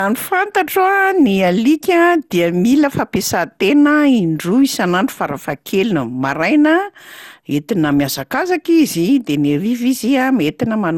ny fantatro a, ny alika dia mila fampiasan-tena indroa isan'andro farahakeliny: maraina entina mihazakazaka izy de ny hariva izy a m- entina